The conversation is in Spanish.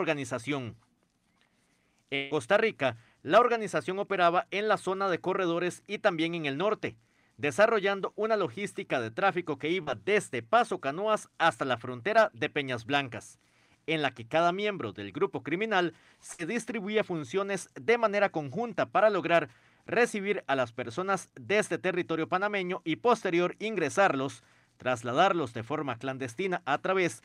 organización. En Costa Rica, la organización operaba en la zona de corredores y también en el norte, desarrollando una logística de tráfico que iba desde Paso Canoas hasta la frontera de Peñas Blancas, en la que cada miembro del grupo criminal se distribuía funciones de manera conjunta para lograr recibir a las personas desde este territorio panameño y posterior ingresarlos, trasladarlos de forma clandestina a través